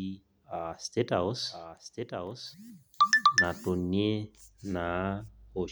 state house natonie